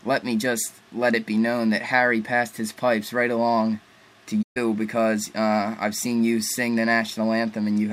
let me just let it be known that Harry passed his pipes right along to you because uh, I've seen you sing the national anthem, and you